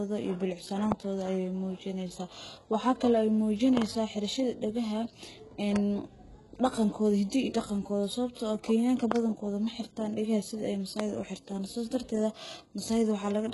iyo bilicsanoontooda ayey mujineysaa. Waxa kale ay mujineysaa xirashada dhagaha een dhaqankooda ,hiddaha iyo dhaqankooda ,sawabtoo ah kenyan ka badankooda ma xirtaan dhagaha sidi ay Masaayda u xirtaan sidaas darteeda Masayda waxa laga